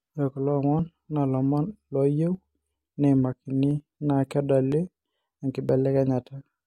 Ore kulo omon naa ilomono lloyieu neimakaini naa kedoli enkibelekenyata